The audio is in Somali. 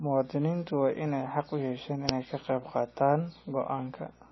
Muwaadiniintu waa inay xaq u yeeshaan inay ka qayb qaataan go'aanka.